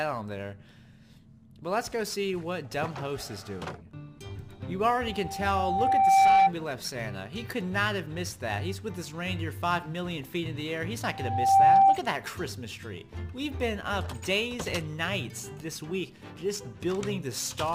on there. But let's go see what Dumb Host is doing. You already can tell, look at the sign we left Santa. He could not have missed that. He's with this reindeer 5 million feet in the air. He's not gonna miss that. Look at that Christmas tree. We've been up days and nights this week just building the star.